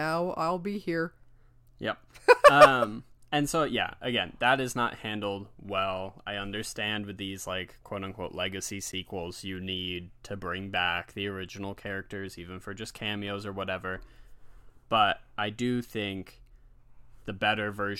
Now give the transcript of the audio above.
now. I'll be here. Yep. um, and so, yeah, again, that is not handled well. I understand with these, like, quote unquote legacy sequels, you need to bring back the original characters, even for just cameos or whatever. But I do think the better version